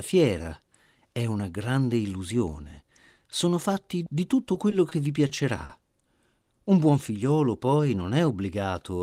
fiera. È una grande illusione. Sono fatti di tutto quello che vi piacerà. Un buon figliolo poi non è obbligato